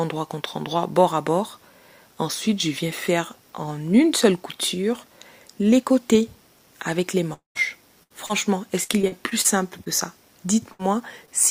endroit contre endroit, bord à bord. Ensuite, je viens faire en une seule couture les côtés avec les manches. Franchement, est-ce qu'il y a plus simple que ça Dites-moi s'il